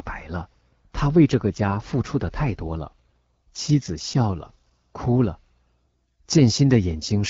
白了，他为这个家付出的太多了。妻子笑了，哭了，建新的眼睛